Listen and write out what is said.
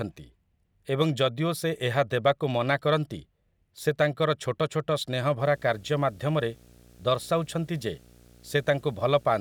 ଏବଂ ଯଦିଓ ସେ ଏହା ଦେବାକୁ ମନା କରନ୍ତି ସେ ତାଙ୍କର ଛୋଟ ଛୋଟ ସ୍ନେହଭରା କାର୍ଯ୍ୟ ମାଧ୍ୟମରେ ଦର୍ଶାଉଛନ୍ତି ଯେ ସେ ତାଙ୍କୁ ଭଲ ପାଆନ୍ତି